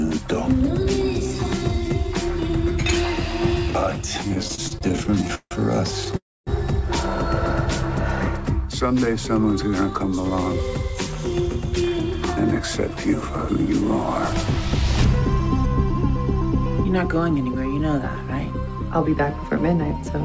an adult. But it's different for us. Someday someone's going to come along and accept you for who you are. You're not going anywhere. You know that, right? I'll be back before midnight, so.